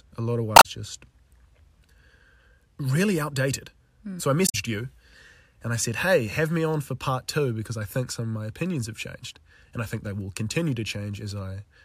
a lot of what just really outdated. Mm. So I messaged you and I said, "Hey, have me on for part 2 because I think some of my opinions have changed and I think they will continue to change as I